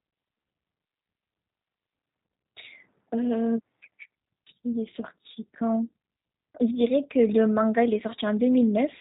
euh, il est sorti quand? Je dirais que le manga, il est sorti en deux mille neuf